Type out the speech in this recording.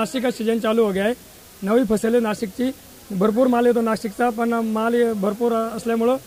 नासिक का सीजन चालू हो गया है नवी फसल नासिक नाशिकची भरपूर माल तो नासिक का माल भरपूर